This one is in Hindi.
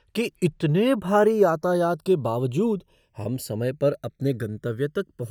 कि इतने भारी यातायात के बावजूद हम समय पर अपने गंतव्य तक